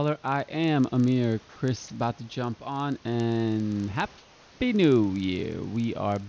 I am Amir. Chris about to jump on and Happy New Year. We are